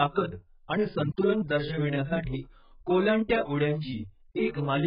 ताकद आणि संतुलन दर्शविण्यासाठी कोलांट्या उड्यांची एक